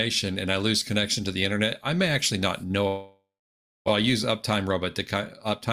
automation and I lose connection to the internet, I may actually not know I use Uptime Robot to Uptime